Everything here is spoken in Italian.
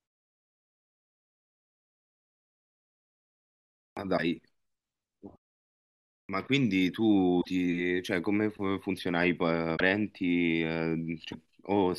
Ma dai, ma quindi tu ti, cioè, come fu- funziona i pa- parenti, eh, cioè, o s-